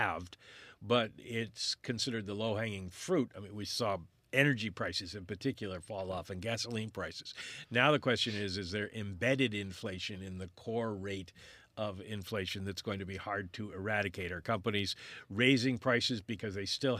halved, but it's considered the low hanging fruit. I mean, we saw energy prices in particular fall off and gasoline prices. Now the question is is there embedded inflation in the core rate of inflation that's going to be hard to eradicate. Are companies raising prices because they still